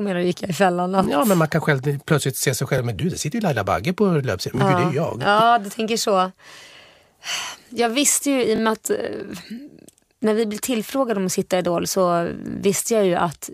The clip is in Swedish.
menar du gick jag i fällan? Att... Ja, men man kan själv plötsligt se sig själv. Men du, det sitter ju Laila Bagge på löpsedeln. Men ja. gud, det är jag. Ja, du tänker så. Jag visste ju i och med att eh, när vi blev tillfrågade om att sitta i Idol så visste jag ju att